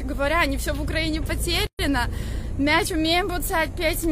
говоря, не все в Украине потеряно. Мяч умеем буцать, петь